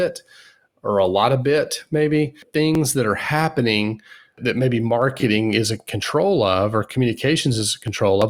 bit or a lot of bit, maybe things that are happening that maybe marketing is a control of or communications is a control of,